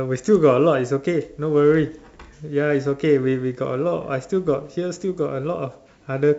we still got a lot it's okay don't worry ya it's okay we we got a lot I still got here still got a lot of other